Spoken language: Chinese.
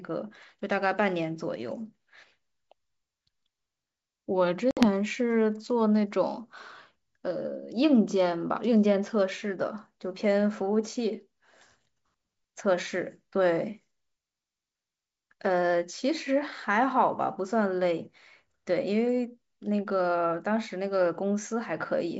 个就大概半年左右。我之前是做那种，呃，硬件吧，硬件测试的，就偏服务器测试，对。呃，其实还好吧，不算累。对，因为那个当时那个公司还可以，